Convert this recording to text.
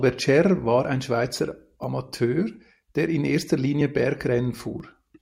Albert Scherrer war ein Schweizer Amateur, der in erster Linie Bergrennen fuhr.